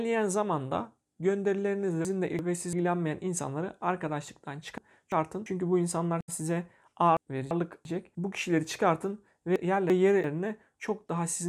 zamanda gönderilerinizle ve sizinle ilgilenmeyen insanları arkadaşlıktan çıkartın. Çünkü bu insanlar size ağırlık verecek. Bu kişileri çıkartın ve yer, yerlerine çok daha sizinle